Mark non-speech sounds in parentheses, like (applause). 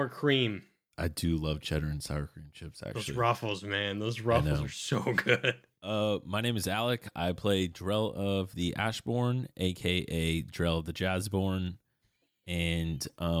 cream. I do love cheddar and sour cream chips. Actually, those ruffles, man, those ruffles are so (laughs) good. Uh, my name is Alec. I play Drell of the Ashborn, aka Drell of the Jazzborn, and